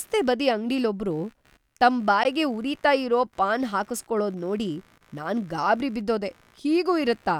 ರಸ್ತೆ ಬದಿ ಅಂಗ್ಡಿಲೊಬ್ರು ತಮ್ ಬಾಯ್ಗೆ ಉರಿತಾ ಇರೋ ಪಾನ್ ಹಾಕುಸ್ಕೊಳೋದ್‌ ನೋಡಿ ನಾನ್‌ ಗಾಬ್ರಿ ಬಿದ್ದೋದೆ.. ಹೀಗೂ ಇರತ್ತಾ?!